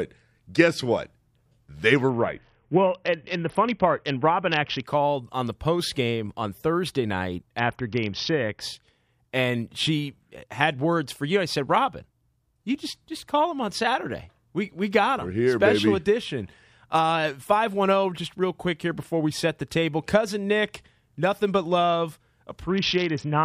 it." Guess what? They were right. Well, and, and the funny part, and Robin actually called on the post game on Thursday night after game six, and she had words for you. I said, Robin, you just just call him on Saturday. We we got him. We're here, Special baby. edition. Uh, 510, just real quick here before we set the table. Cousin Nick, nothing but love. Appreciate his non